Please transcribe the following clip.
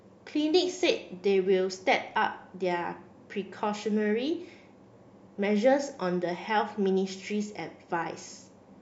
clinics said they will step up their precautionary measures on the Ministry's